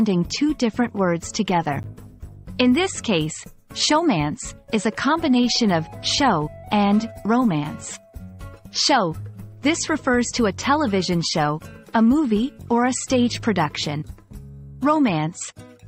blending two different words together. In this case, showmance is a combination of show and romance. Show. This refers to a television show, a movie, or a stage production. Romance.